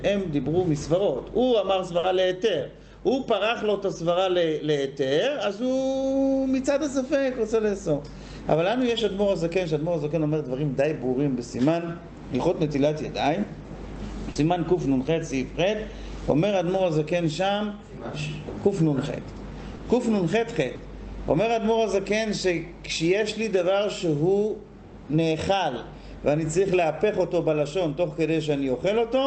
דיברו מסברות. הוא אמר סברה להיתר. הוא פרח לו את הסברה להיתר, אז הוא מצד הספק רוצה לאסור. אבל לנו יש אדמו"ר הזקן, שאדמו"ר הזקן אומר דברים די ברורים בסימן הלכות נטילת ידיים. סימן קנ"ח סעיף ח', אומר אדמו"ר הזקן שם, קנ"ח, קנ"ח ח', אומר אדמו"ר הזקן שכשיש לי דבר שהוא נאכל ואני צריך להפך אותו בלשון תוך כדי שאני אוכל אותו,